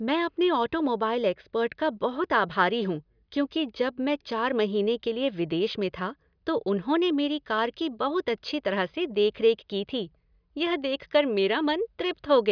मैं अपने automobile expert का बहुत आभारी हूँ क्योंकि जब मैं चार महीने के लिए विदेश में था तो उन्होंने मेरी कार की बहुत अच्छी तरह से देखरेख की थी। यह देख कर मेरा मन तृप्त हो